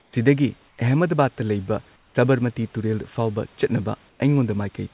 ꯁꯤꯗꯒꯤ ꯑꯦꯍꯃꯗꯕꯥꯗꯇ ꯂꯩꯕ ꯁꯕꯔꯃꯇꯤ ꯇꯨꯔꯦꯜ ꯐꯥꯎꯕ ꯆꯠꯅꯕ ꯑꯩꯉꯣꯟꯗ ꯃꯥꯏꯀꯩ